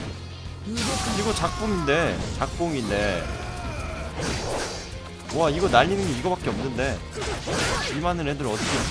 이거 작품인데 작품인데 와 이거 날리는 게 이거밖에 없는데 이 많은 애들 어떻게